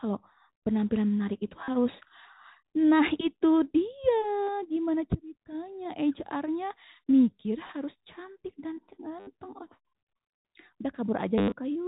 kalau penampilan menarik itu harus, nah itu dia, gimana ceritanya HR-nya mikir harus cantik dan ganteng. Oh, Udah kabur aja yuk kayu,